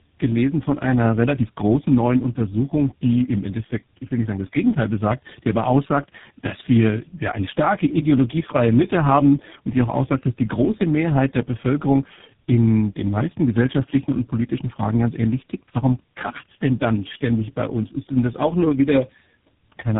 gelesen von einer relativ großen neuen Untersuchung, die im Endeffekt, ich will nicht sagen das Gegenteil besagt, die aber aussagt, dass wir ja eine starke ideologiefreie Mitte haben und die auch aussagt, dass die große Mehrheit der Bevölkerung in den meisten gesellschaftlichen und politischen Fragen ganz ähnlich tickt. Warum kracht's denn dann ständig bei uns? Ist denn das auch nur wieder keine